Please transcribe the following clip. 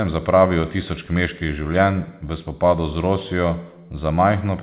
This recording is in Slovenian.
zapravijo tisoč kmečkih življenj v spopadu z Rosijo za majhno